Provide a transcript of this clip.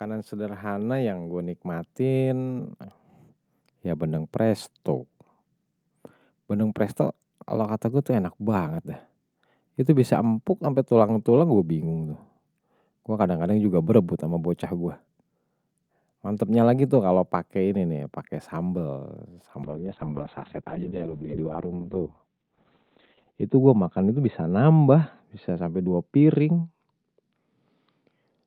Makanan sederhana yang gue nikmatin, ya, bendeng presto. Bendeng presto, kalau kata gue tuh enak banget. Itu bisa empuk sampai tulang-tulang gue bingung tuh. Gue kadang-kadang juga berebut sama bocah gue. Mantapnya lagi tuh kalau pakai ini nih, pakai sambel. Sambelnya sambel saset aja deh, lu beli di warung tuh. Itu gue makan itu bisa nambah, bisa sampai dua piring.